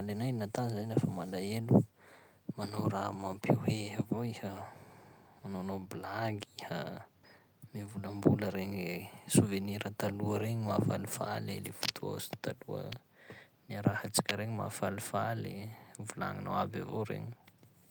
anahy nata za lafa malahelo, manao raha mampihoehy avao iha, manaonao blague iha a, mivolambola regny souvenir taloha regny mahafalifaly, le fotoa s- taloha niarahantsika regny mahafalifaly, volagninao aby avao regny,